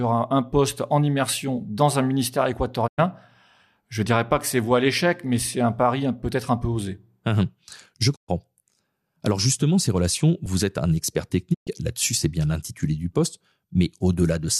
un, poste en immersion dans un ministère équatorien, je ne dirais pas que c'est voie à l'échec, mais c'est un pari peut-être un peu osé. Hum, hum. Je comprends. Alors justement, ces relations, vous êtes un expert technique, là-dessus c'est bien l'intitulé du poste, mais au-delà de